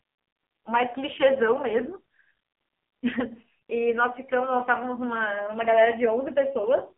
o mais clichêzão mesmo. E nós ficamos, nós estávamos numa, numa galera de 11 pessoas.